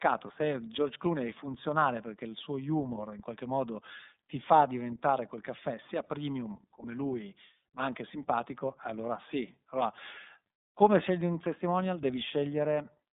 peccato. Se George Clooney è funzionale perché il suo humor in qualche modo ti fa diventare quel caffè sia premium come lui, ma anche simpatico, allora sì. Allora, come scegli un testimonial? Devi scegliere